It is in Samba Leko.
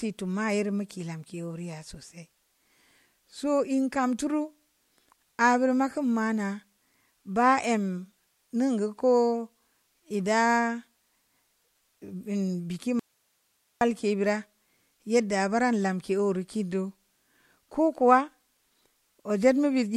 ii tumma yeri meu kii lamke ya sosai, so in kam tuu ruu, aah beuri makeun maa naa, baa em ningeu ko ii daa, biki yilwalke beura, yadda baran lamke oo beud kiin duu, ko-kowaa, odjed meu beud